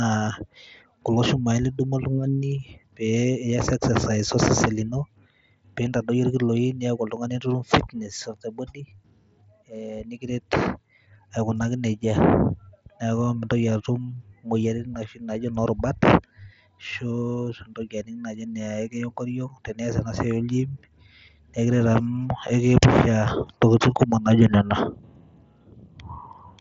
naa kulo shumai lidumu oltung'ani pee iyas exercise osesen lino piintadoyio irkiloi niaku oltung'ani nitum fitness of the body eh, nikiret aikunaki nejia neeku mintoki atum imoyiaritin inoshi naijio inorubat ashu tenintoki aning naaji enaa ekiya enkoriong tenias enasiai ol gym nekiret amu ekiepusha intokitin kumok naijo nena.